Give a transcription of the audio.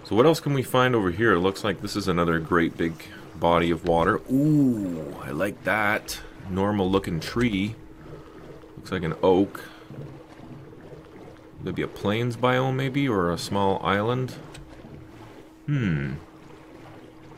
So what else can we find over here? It looks like this is another great big body of water. Ooh, I like that. Normal looking tree. Looks like an oak. Maybe a plains biome maybe or a small island? Hmm.